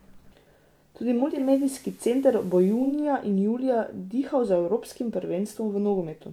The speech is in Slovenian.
Tudi Multimedijski center bo junija in julija dihal z evropskim prvenstvom v nogometu.